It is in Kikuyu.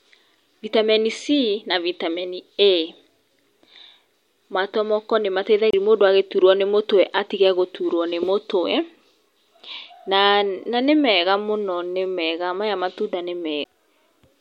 vitameni C na vitameni A. Matomoko nĩmateithagĩrĩria mũndũ agĩtũrwo nĩ mũtwe atige gũtũrwo nĩ mũtwe na nĩ mega mũno nĩ mega maya matunda nĩ mega.